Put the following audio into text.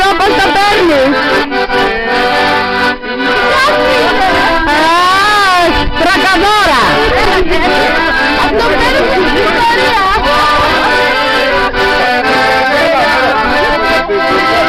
dong bos keperni.